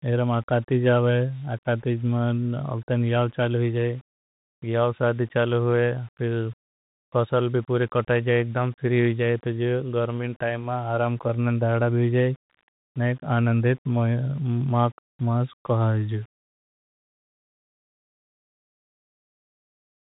आकातिज जाए। आकातिज मां अलतेन याव चालू ही जाए। साधी चालू हुए फिर फोसल भी पूरे कटाई। जाए एकदम फीरी हुई जाए जो गर्मीन। टाइम मां आराम करनन दहरा भी हुई जाए। एक आननदित मास कहा है।